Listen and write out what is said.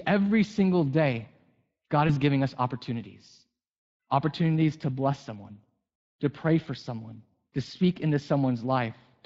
every single day, God is giving us opportunities opportunities to bless someone, to pray for someone, to speak into someone's life